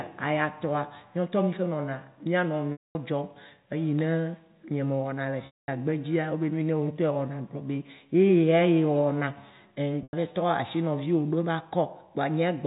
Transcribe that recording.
ayatɔa, mìɔŋtɔ mì xe nɔna mìa nɔnɔewo dzɔm. Eyi ne nye me wɔna le fiya gbedzia, wobe nu yi ne wo ŋtɔ ewɔna, gblɔ be ye yea ye wɔna. Ŋgba va yi tɔ asi nɔviwo ɖe ba kɔ. Kpoa nye ya